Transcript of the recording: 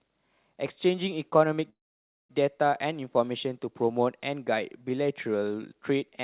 exchanging economic data and information to promote and guide bilateral trade